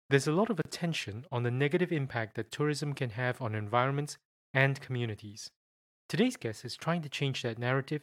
There's a lot of attention on the negative impact that tourism can have on environments and communities. Today's guest is trying to change that narrative